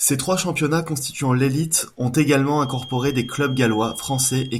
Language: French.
Ces trois championnats constituant l'élite ont également incorporé des clubs gallois, français et